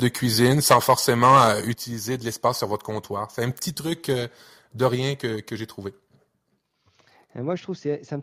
de cuisine sans forcément utiliser de l'espace sur votre comptoir. C'est un petit truc de rien que, que j'ai trouvé moi, je trouve c'est c'est un